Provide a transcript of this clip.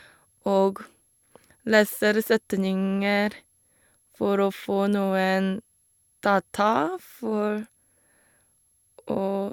Og leser setninger for å få noen data for å...